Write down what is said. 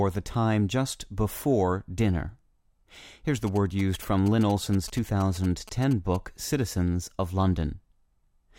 the time just before dinner. Here's the word used from Lynne Olson's 2010 book, Citizens of London.